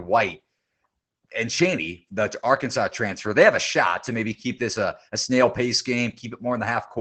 White and Chaney, the Arkansas transfer, they have a shot to maybe keep this a, a snail pace game, keep it more in the half